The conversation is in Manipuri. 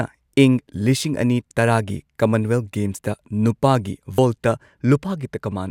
ꯏꯪ ꯂꯤꯁꯤꯡ ꯑꯅꯤ ꯇꯔꯥꯒꯤ ꯀꯃꯟꯋꯦꯜꯊ ꯒꯦꯝꯁꯇ ꯅꯨꯄꯥꯒꯤ ꯚꯣꯜꯠꯇ, ꯂꯨꯄꯥꯒꯤ ꯇꯀꯃꯥꯟ